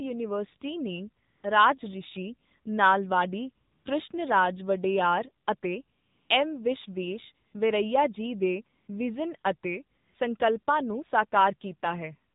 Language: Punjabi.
ਯੂਨੀਵਰਸਿਟੀ ਨੇ ਰਾਜਰਿਸ਼ੀ ਨਾਲਵਾਡੀ ਕ੍ਰਿਸ਼ਣਰਾਜ ਵਡੇਯਾਰ ਅਤੇ ਐੱਮ ਵਿਸ਼ਵੇਸ਼-ਵਰੈਯਾ ਜੀ ਦੇ ਵਿਜ਼ਨ ਅਤੇ ਸੰਕਲਪਾਂ ਨੂੰ ਸਾਕਾਰ ਕੀਤਾ ਹੈ।